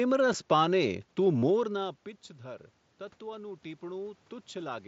પ્રેમરસ પાને, તું મોરના પિચ્છધર, તત્વનું ટીપણું, તુચ્છ લાગે.